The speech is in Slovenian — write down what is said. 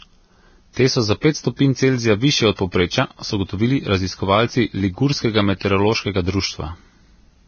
Te so za pet stopinj Celzija višje od povprečja, so ugotovili raziskovalci ligurskega meteorološkega društva.